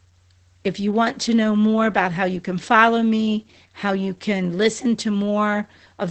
If you want to know more about how you can follow me, how you can listen to more of